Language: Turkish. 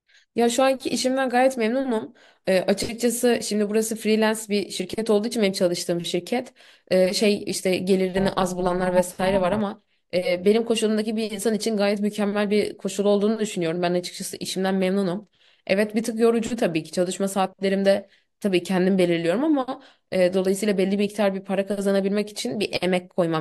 Ya şu anki işimden gayet memnunum. Ee, açıkçası şimdi burası freelance bir şirket olduğu için benim çalıştığım şirket e, şey işte gelirini az bulanlar vesaire var ama e, benim koşulumdaki bir insan için gayet mükemmel bir koşul olduğunu düşünüyorum. Ben açıkçası işimden memnunum. Evet bir tık yorucu tabii ki çalışma saatlerimde tabii kendim belirliyorum ama e, dolayısıyla belli bir miktar bir para kazanabilmek için bir emek koymam